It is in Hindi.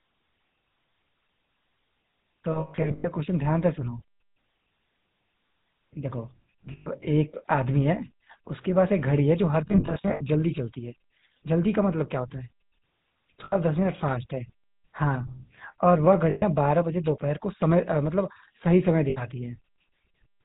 तो फिर मेरा क्वेश्चन ध्यान से सुनो देखो मतलब एक आदमी है उसके पास एक घड़ी है जो हर दिन दस मिनट जल्दी चलती है जल्दी का मतलब क्या होता है दस मिनट फास्ट है हाँ और वह घड़ी ना बारह बजे दोपहर को समय अ, मतलब सही समय दिखाती है